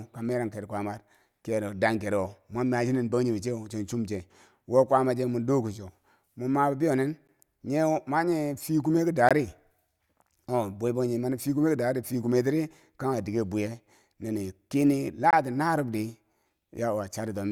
mwo merang ker kwaamar dang kero mo machinen bangjighe bo chew chon cub che wo kwaamache modo ke cho mo mabibe yo ning nyeu maghe fii kome ki dari oh bwa bangjighe mani fii kome nyo chifii ko me tiri kanghe diker bwoyi ninii kyenli lati na. arub di yauwa charito